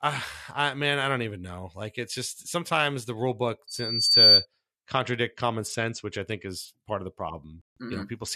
I, uh, I man, I don't even know. Like it's just sometimes the rule book tends to contradict common sense, which I think is part of the problem. Mm-hmm. You know, mm-hmm. people see